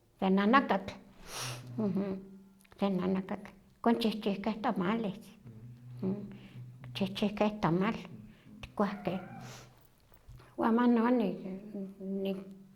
de nanakatl, tikonchihchikeh tamales, konchihchihkeh tamal, tikuahkeh, wan manon ni-